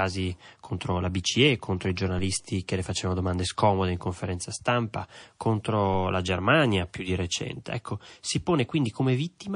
casi contro la BCE, contro i giornalisti che le facevano domande scomode in conferenza stampa, contro la Germania più di recente. Ecco, si pone quindi come vittima